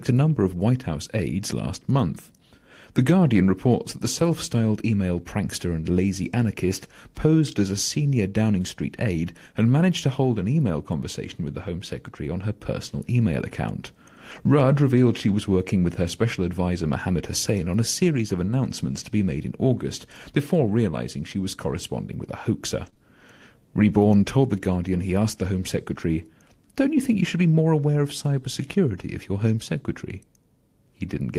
a number of White House aides last month. The Guardian reports that the self styled email prankster and lazy anarchist posed as a senior Downing Street aide and managed to hold an email conversation with the Home Secretary on her personal email account. Rudd revealed she was working with her special advisor Mohammed Hussein on a series of announcements to be made in August before realizing she was corresponding with a hoaxer. Reborn told The Guardian he asked the Home Secretary, Don't you think you should be more aware of cybersecurity if you're Home Secretary? He didn't get